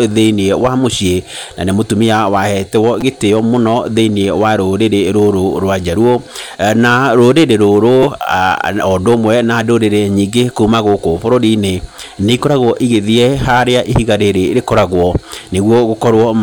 thĩiniĩ wa mũciĩ, na nĩ mũtumia wahetwo gĩtĩo mũno thĩiniĩ wa rũrĩrĩ rũrũ rwa jaluo, na rũrĩrĩ rũrũ o ũndũ ũmwe na ndũrĩrĩ nyingĩ kuuma gũkũ bũrũri-inĩ nĩ ikoragwo igĩthiĩ harĩa ihiga rĩrĩ rĩkoragwo nĩguo gũkorwo